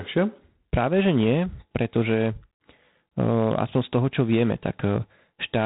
drahšia? Práve že nie, pretože e, aspoň z toho, čo vieme, tak e, štát